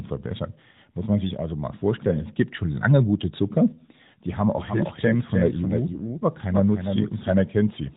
verbessert. Muss man sich also mal vorstellen, es gibt schon lange gute Zucker, die haben auch Health Claims von der EU, aber keiner nutzt sie und keiner kennt sie.